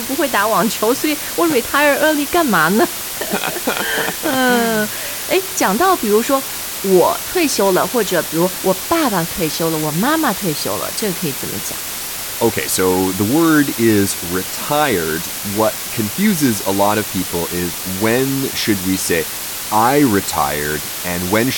不会打网球，所以我 retire early 干嘛呢？嗯，哎，讲到比如说我退休了，或者比如我爸爸退休了，我妈妈退休了，这个可以怎么讲？Okay, so the word is retired. What confuses a lot of people is when should we say I retired and when